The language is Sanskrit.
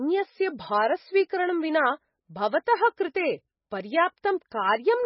अन्यस्य भारस्वीकरणं विना भवतः कृते पर्याप्तं कार्यं